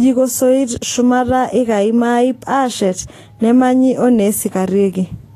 osoit shumata ikai maaip aashet neemanyi oneesikarreki.